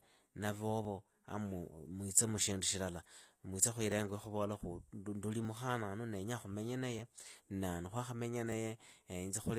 na vovo, hamwitse mu shindu shilala. Mwitse khuilengo khuvola ndoli mukhana yanu ndenyaa khumenye naye na nikhwakhamenya naye, inze